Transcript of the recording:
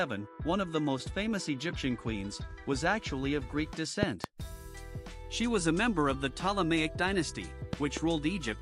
VII, one of the most famous Egyptian queens, was actually of Greek descent. She was a member of the Ptolemaic dynasty, which ruled Egypt